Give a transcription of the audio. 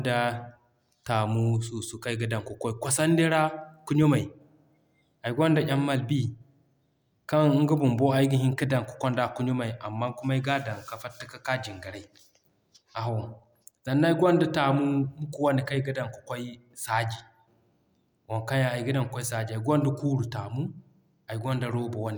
Taamu susu kaŋ ay ga dan ka kwaay kosandi ra ka ɲumay, ay gonda yan Malabi kaŋ nga bumbo ay ga hin ka dan ka konda ka ɲumay amma kuma ay ga dan ka fatta ka k'a Jingarey aho. Sannan ay gonda Taamu kaŋ ay ga dan ka kwaay Saaji waŋ kaŋ yaŋ ayga dan ka kwaay saaji. Ay gonda Kuuru taamu ay gonda Rooba wane,